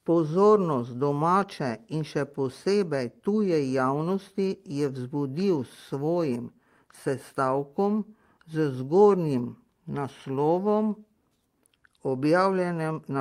Pozornost domače in še posebej tuje javnosti je vzbudil s svojim sestavkom z zgornjim naslovom, objavljenem na